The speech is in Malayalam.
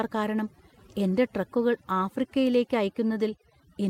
കാരണം എന്‍റെ ട്രക്കുകൾ ആഫ്രിക്കയിലേക്ക് അയയ്ക്കുന്നതിൽ